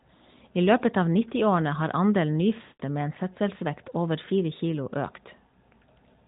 I løpet av nittiårene har andelen nyfødte med en fødselsvekt over fire kilo økt.